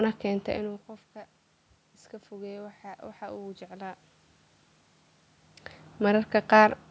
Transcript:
una keenta inuu iska fogeeyo waxa uu jeclaa. Mararka qaar